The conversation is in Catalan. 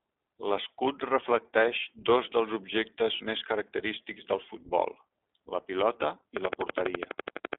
L'escut reflecteix dos dels objectes més característics del futbol, la pilota i la porteria.